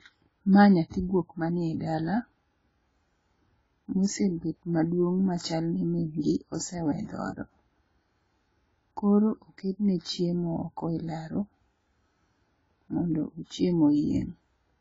Ma nyathi guok manie dala mosebet maduong' machal ni min gi osewe dhodho. Koro oketne chiemo oko elaro mondo ochiem oyieng'.